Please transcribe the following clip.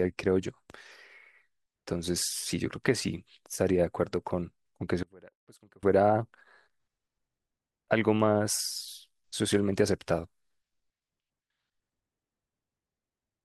creo yo. Entonces, sí, yo creo que sí, estaría de acuerdo con, con que eso fuera, pues con que fuera algo más socialmente aceptado.